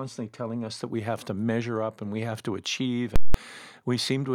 constantly telling us that we have to measure up and we have to achieve, we seem to